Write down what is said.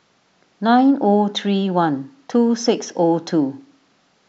nine O three one two six O two